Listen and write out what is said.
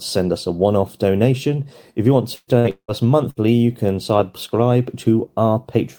to send us a one off donation, if you want to donate us monthly, you can subscribe to our Patreon